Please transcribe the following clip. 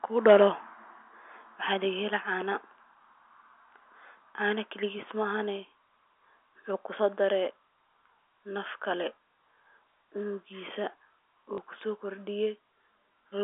dhalo waxaa laga heli caana, caana keligis ma ahane wuxuu kuso dare naf kale ,cunigisa uu kuso kordiye